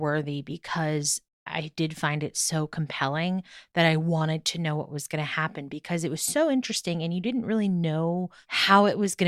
worthy because. I did find it so compelling that I wanted to know what was going to happen because it was so interesting and you didn't really know how it was going